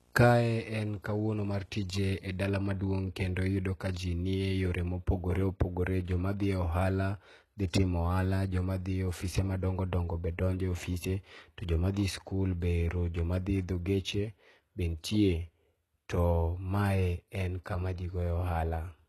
Kae en kawuono mar tije e dala maduong' kendo iyudo ka ji ni e yore mopogoreopogore, joma dhi e ohala dhi timo ohala, joma dhi e ofise madongodongo be dhi e ofise, to joka dhi e sikul be ero, to joma dhi e geche be nitie. To ma en kama ji goyoe ohala.